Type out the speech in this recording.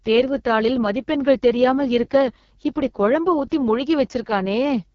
தேர்வுத்தாளில் மதிப்பெண்கள் தெரியாமல் இருக்க இப்படி குழம்ப ஊத்தி மொழுகி வச்சிருக்கானே